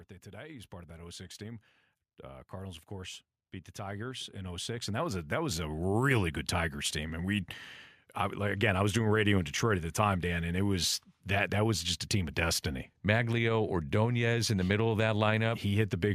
birthday today, he's part of that 06 team. Uh, Cardinals, of course, beat the Tigers in 06, and that was a that was a really good Tigers team. And we, I, like, again, I was doing radio in Detroit at the time, Dan, and it was that that was just a team of destiny. Magglio Ordonez in the middle of that lineup. He hit the big